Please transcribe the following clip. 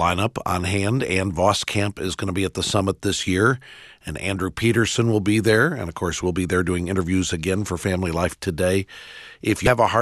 lineup on hand. Ann Voskamp is going to be at the summit this year, and Andrew Peterson will be there. And of course, we'll be there doing interviews again for Family Life Today. If have a